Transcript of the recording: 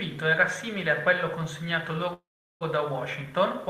invito era simile a quello consegnato loro da Washington